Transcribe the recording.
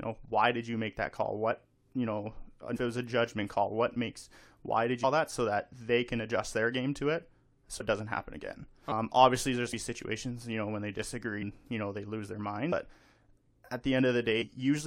You know, why did you make that call? What, you know, it was a judgment call, what makes, why did call that? So that they can adjust their game to it so it doesn't happen again. Um, obviously, there's be situations, you know, when they disagree and, you know, they lose their minds. But at the end of the day, usually